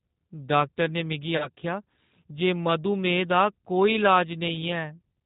Doctor ने मिगी आखेआ जे मधुमेह दा कोई इलाज नेईं ऐ।